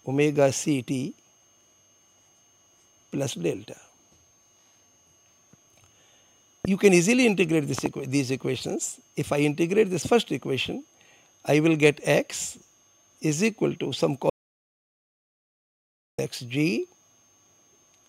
omega ct plus delta. You can easily integrate equa these equations. If I integrate this first equation, I will get x is equal to some xg